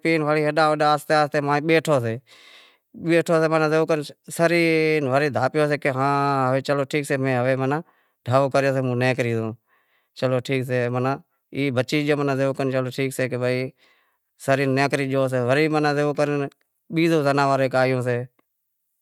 پی، ایڈاں اوڈاں زوئے بیٹھو سئے ، بیٹھو سئے کہ جیوو کر سری ورے ڈھاپیو سے کہ ہوے چلو ٹھیک سے میں ڈھو کریو سے موں نیکری زائوں۔ چلو ٹھیک سے مناں ای بچی گیو جیووکر چلو ٹھیک سے کہ بھائی سری نیکری گیو سے، ہے زیووکر بیزو زناور ہیک آیو سے